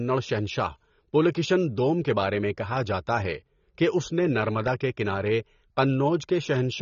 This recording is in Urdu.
کنڑ شہنشاہ پلاکشین دوم کے بارے میں کہا جاتا ہے کہ اس نے نرمدا کے کنارے قنوج کے شہنشاہ